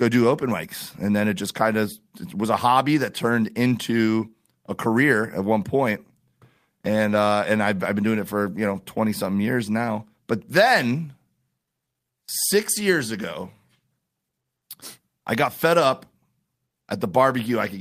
go do open mics. And then it just kind of was a hobby that turned into a career at one point. And, uh, and I've, I've been doing it for, you know, 20 something years now. But then six years ago, I got fed up at the barbecue I could